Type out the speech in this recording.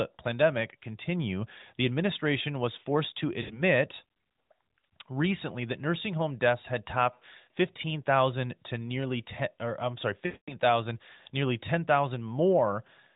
the pandemic continue, the administration was forced to admit recently that nursing home deaths had topped 15,000 to nearly 10 or I'm sorry 15,000 nearly 10,000 more